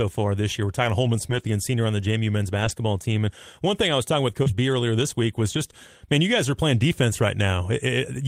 so far this year. We're talking to Hollman Smithy and senior on the JMU men's basketball team. And one thing I was talking with Coach B earlier this week was just, man, you guys are playing defense right now. It, it,